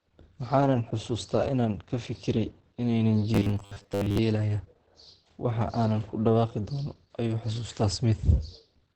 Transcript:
"Waxaan xusuustaa inaan ka fikirayay in aanay jirin qof daryeelaya waxa aan ku dhawaaqi doono," ayuu xusuustaa Smith.